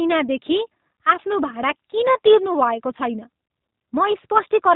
महिनादेखि आफ्नो भाडा किन तिर्नुभएको छैन? म स्पष्टीकरण